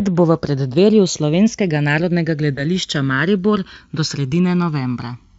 bo v preddverju Slovenskega narodnega gledališča Maribor do sredine novembra.